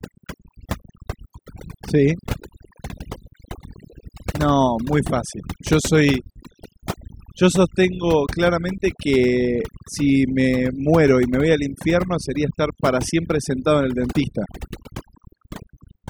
Sí. No, muy fácil. Yo soy Yo sostengo claramente que si me muero y me voy al infierno sería estar para siempre sentado en el dentista.